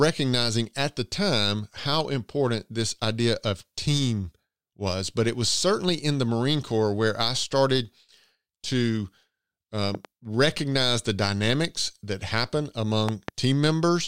recognizing at the time how important this idea of team was. But it was certainly in the Marine Corps where I started to um, recognize the dynamics that happen among team members,